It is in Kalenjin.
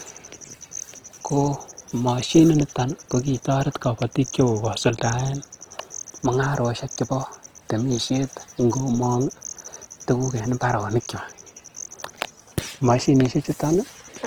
ko mashinit niton ko kitoret kobotik chebo kosuldaen mung'aroshek chebo temishet ngomong tukuk eng mbaronik cho mashinishek chuton